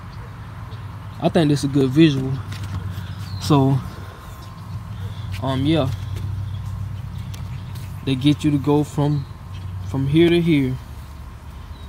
I think this is a good visual so um yeah they get you to go from from here to here